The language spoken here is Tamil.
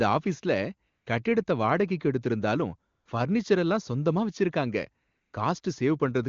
ஆஃபீஸ்ல கட்டிடத்த வாடகைக்கு எடுத்திருந்தாலும் ஃபர்னிச்சர் எல்லாம் சொந்தமா வச்சிருக்காங்க, காஸ்ட் சேவ் பண்றதுக்கு